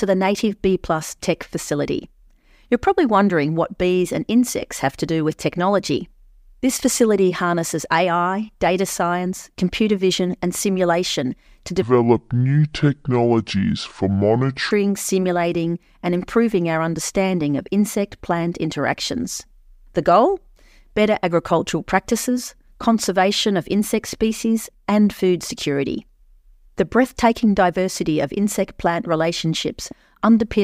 the NativeBee+ Tech Facility. You're probably wondering what bees and insects have to do with technology. This facility harnesses AI, data science, computer vision, and simulation to develop new technologies for monitoring, simulating, and improving our understanding of insect plant interactions. The goal? Better agricultural practices, conservation of insect species, and food security. The breathtaking diversity of insect plant relationships underpins